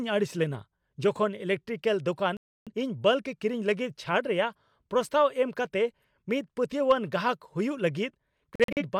ᱟᱹᱲᱤᱥ ᱞᱮᱱᱟ ᱡᱚᱠᱷᱚᱱ ᱤᱞᱮᱠᱴᱨᱤᱠᱮᱞ ᱫᱳᱠᱟᱱ ᱤᱧ ᱵᱟᱞᱠ ᱠᱤᱨᱤᱧ ᱞᱟᱹᱜᱤᱫ ᱪᱷᱟᱹᱲ ᱨᱮᱭᱟᱜ ᱯᱨᱚᱥᱛᱟᱵᱽ ᱮᱢ ᱠᱟᱛᱮ ᱢᱤᱫ ᱯᱟᱹᱛᱭᱟᱹᱣᱟᱱ ᱜᱟᱦᱟᱠ ᱦᱩᱭᱩᱜ ᱞᱟᱹᱜᱤᱫ ᱠᱨᱮᱰᱤᱴ